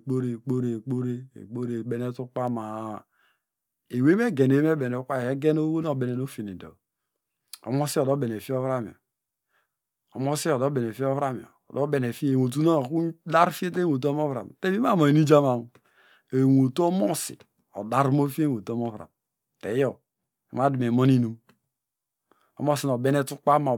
ekpore. ekpore ebenete ukpa ma- a eweynu meqenueweyin nu ukpayo egenoweynu obenen ofiekine dọ omisi odobenefie omovramyo omosi odobenefie omovrama enwotunown okru dar fiete enwotu omovram tevi mimamon inumnuijama. Enwotu omosi odar mofie enwotu omavram teyo inwadume imonuinum omosina obente ukpa ma,